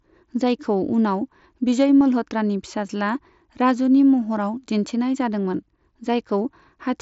जायकौ उनाव बिजय मल्हत्रानि पिसाज्ला राजुनि महराव दिन्थिनाय जादोंमोन, जायखौ